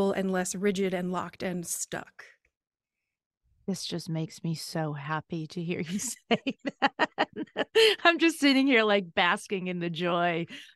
and less rigid and locked and stuck this just makes me so happy to hear you say that. I'm just sitting here like basking in the joy